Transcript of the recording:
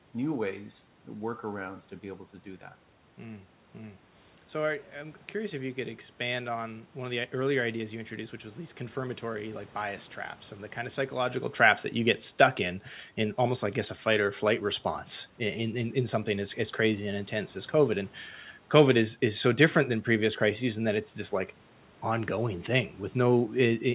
new ways, workarounds to be able to do that. Mm-hmm. So I, am curious if you could expand on one of the earlier ideas you introduced, which was these confirmatory like bias traps and the kind of psychological traps that you get stuck in, in almost like I guess a fight or flight response in in, in something as, as crazy and intense as COVID. And COVID is is so different than previous crises in that it's just like ongoing thing with no it,